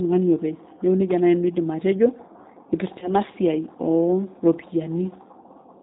oltungani ake, naaku neja nii aidim nanu atejo eipirta ena siai oo iropiyiani,